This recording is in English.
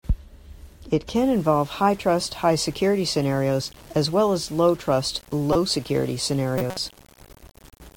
It can involve high-trust, high-security scenarios as well as low-trust, low-security scenarios.